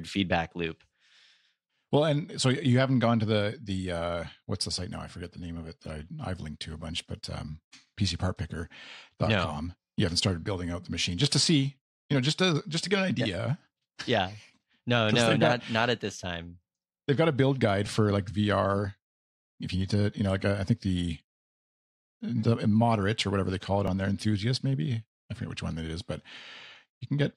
feedback loop. Well, and so you haven't gone to the the uh, what's the site now? I forget the name of it. I, have linked to a bunch, but um, PCPartPicker.com. No you haven't started building out the machine just to see, you know, just to just to get an idea. Yeah. yeah. No, no, not got, not at this time. They've got a build guide for like VR. If you need to, you know, like uh, I think the the moderates or whatever they call it on their enthusiast, maybe I forget which one that is, but you can get